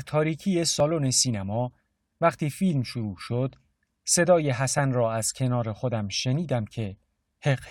تاریکی سالن سینما وقتی فیلم شروع شد صدای حسن را از کنار خودم شنیدم که حق